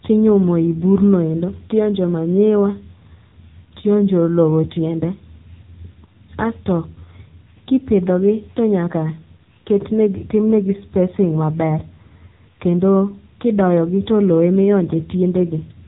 tinyumo e burno endo tionjo manyiwa tinjo lowo e tiende asto kipidhogi to nyaka timnegi spacing maber kendo kidoyogi to lowo emionjo e tiendegi.